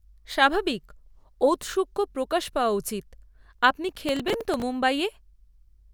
স্বাভাবিক, ঔত্সুক্য প্রকাশ পাওয়া উচিত, আপনি খেলবেন তো মুম্বইয়ে